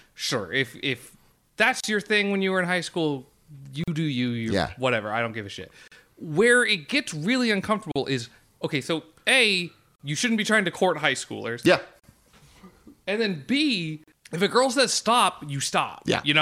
sure, if if that's your thing when you were in high school, you do you, you yeah. whatever. I don't give a shit. Where it gets really uncomfortable is okay, so A, you shouldn't be trying to court high schoolers. Yeah. And then B, if a girl says stop, you stop. Yeah. You